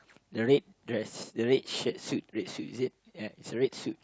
the red dress the red shirt suit red suit is it ya it's a red suit